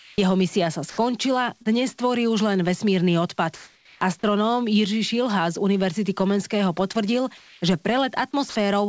Jeho misia sa skončila, dnes tvorí už len vesmírny odpad. Astronóm Jiří Šilha z Univerzity Komenského potvrdil, že prelet atmosférou